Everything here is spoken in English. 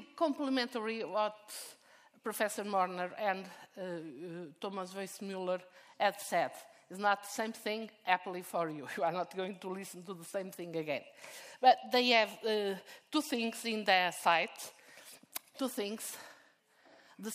complementary what Professor Morner and uh, uh, Thomas Wysmuller had said. It's not the same thing, happily for you. You are not going to listen to the same thing again. But they have uh, two things in their site, two things, the